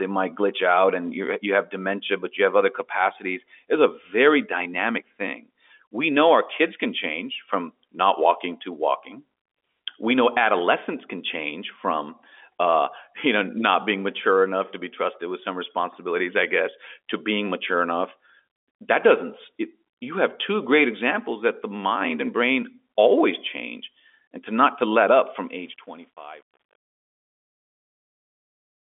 might glitch out and you you have dementia but you have other capacities it's a very dynamic thing we know our kids can change from not walking to walking we know adolescents can change from uh, you know not being mature enough to be trusted with some responsibilities i guess to being mature enough that doesn't it, you have two great examples that the mind and brain always change and to not to let up from age 25 to 75. So my answer to that